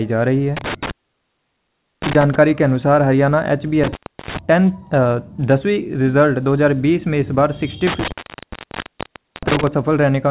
जा रही है जानकारी के अनुसार हरियाणा एच बी टेंथ दसवीं रिजल्ट 2020 में इस बार 60 सफल रहने का